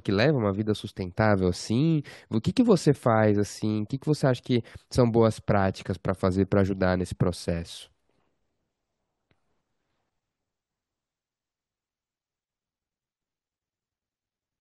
que leva uma vida sustentável assim? O que que você faz assim? O que que você acha que são boas práticas para fazer para ajudar nesse processo?